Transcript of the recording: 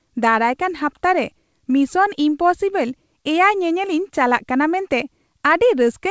ᱫᱟᱨᱟᱭᱠᱟᱱ ᱦᱟᱯᱛᱟ ᱨᱮ ᱢᱤᱥᱚᱱ ᱤᱢᱯᱚᱥᱤᱵᱚᱞ ᱗ ᱧᱮᱧᱮᱞᱤᱧ ᱪᱟᱞᱟᱜ ᱠᱟᱱᱟ ᱢᱮᱱᱛᱮ ᱟᱹᱰᱤ ᱨᱟᱹᱥᱠᱟᱹᱧ